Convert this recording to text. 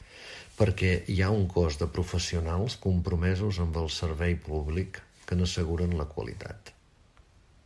Perquè hi ha un cos de professionals compromesos amb el servei públic que n'asseguren la qualitat.